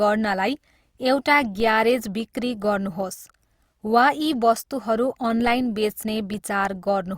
गर्नलाई एउटा ग्यारेज बिक्री गर्नुहोस्, वा यी वस्तुहरू अनलाइन बेच्ने विचार गर्नुहोस्।